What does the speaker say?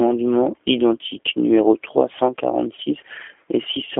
amendements identiques, numéros trois cent quarante-six et six cent